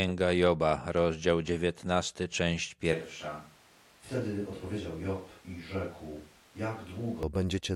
Księga Joba, rozdział 19, część pierwsza. Wtedy odpowiedział Job i rzekł: Jak długo będziecie